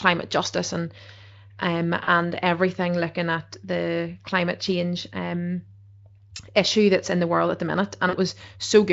climate justice and um, and everything looking at the climate change um, issue that's in the world at the minute. And was so